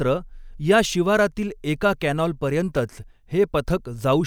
या शिवारातील एका कॅनॉलपर्यंतच हे पथक जाऊ